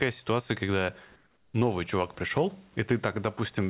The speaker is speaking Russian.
ситуация, когда новый чувак пришел, и ты так, допустим,